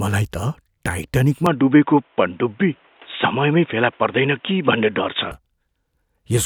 मलाई त टाइटानिकमा डुबेको पनडुब्बी समयमै फेला पर्दैन कि भन्ने डर छ।